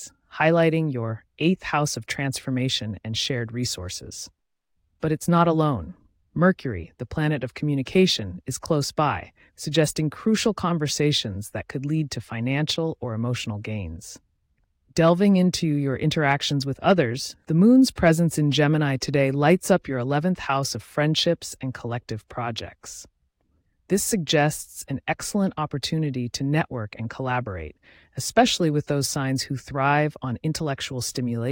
highlighting your eighth house of transformation and shared resources. But it's not alone. Mercury, the planet of communication, is close by, suggesting crucial conversations that could lead to financial or emotional gains. Delving into your interactions with others, the moon's presence in Gemini today lights up your 11th house of friendships and collective projects. This suggests an excellent opportunity to network and collaborate, especially with those signs who thrive on intellectual stimulation.